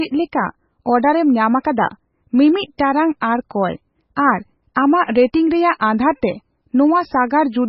ᱪᱮᱫᱞᱮᱠᱟ ᱚᱰᱟᱨᱮᱢ ᱧᱟᱢ ᱟᱠᱟᱫᱟ ( ᱢᱤᱢᱤᱫ ᱴᱟᱲᱟᱝ ᱟᱨ ᱠᱚᱭ ) ᱟᱨ ᱟᱢᱟᱜ ᱨᱮᱴᱤᱝ ᱨᱮᱭᱟᱜ ᱟᱫᱷᱟᱨ ᱛᱮ ᱱᱚᱣᱟ ᱥᱟᱜᱟᱲ